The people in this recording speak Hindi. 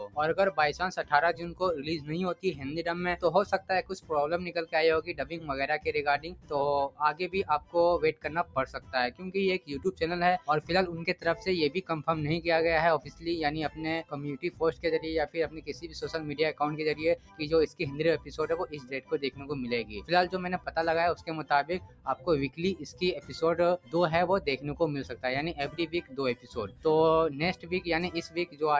और अगर बाई चांस अठारह जून को रिलीज नहीं होती हिंदी डब में तो हो सकता है कुछ प्रॉब्लम निकल के आई होगी डबिंग वगैरह के रिगार्डिंग तो आगे भी आपको वेट करना पड़ सकता है क्योंकि ये एक यूट्यूब चैनल है और फिलहाल उनके तरफ से ये भी कंफर्म नहीं किया गया है ऑफिसली यानी अपने कम्युनिटी पोस्ट के जरिए या फिर अपने किसी भी सोशल मीडिया अकाउंट के जरिए कि जो इसकी हिंदी एपिसोड है वो इस डेट को देखने को मिलेगी फिलहाल जो मैंने पता लगा है उसके मुताबिक आपको वीकली इसकी एपिसोड दो है वो देखने को मिल सकता है यानी एवरी वीक दो एपिसोड तो नेक्स्ट वीक यानी इस वीक जो आ